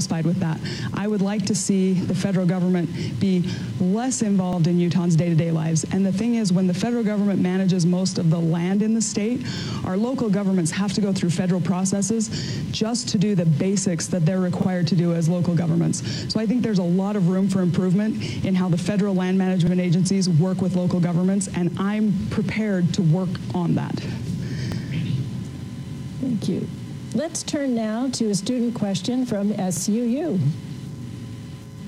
satisfied with that. I would like to see the federal government be less involved in Utahns' day-to-day -day lives. And the thing is, when the federal government manages most of the land in the state, our local governments have to go through federal processes just to do the basics that they're required to do as local governments. So I think there's a lot of room for improvement in how the federal land management agencies work with local governments, and I'm prepared to work on that. Thank you. Let's turn now to a student question from SUU.